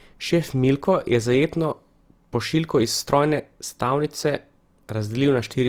Šef Milko je zajetno pošiljko iz strojne stavnice razdelil na štiri